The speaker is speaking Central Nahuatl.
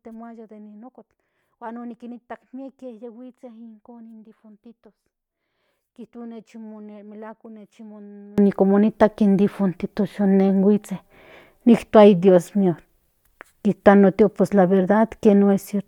monitemaya in inokotl in onikinktak mieke yi huitsen in difuntos melahuak mon en komo konijta in difuntos yu nen huitse nij tua dios mio tik tua no tia laverdad pues no es cierto